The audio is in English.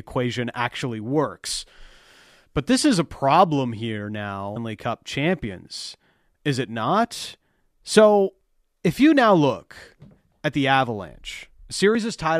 equation actually works. But this is a problem here now Stanley Cup champions, is it not? So if you now look at the Avalanche Series is tied